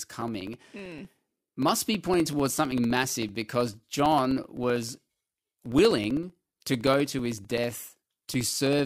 coming mm. must be pointing towards something massive because John was willing to go to his death to serve